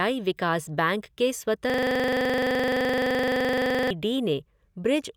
विकास bank के स्वतंत्र D ने ब्रिज